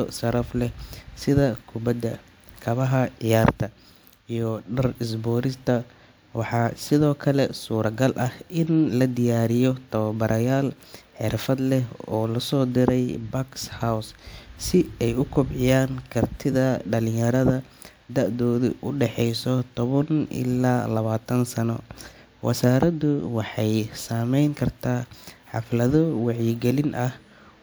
sare leh sida kubbado, kabaha ciyaarta, iyo dhar isboorti. Waxaa sidoo kale suuragal ah in la diyaariyo tababarayaal xirfad leh oo loo soo diray Berks House si ay u kobciyaan kartida dhalinyarada da'doodu u dhaxayso toban ilaa labaatan sano. Wasaaradda waxay samayn kartaa xaflado wacyigelin ah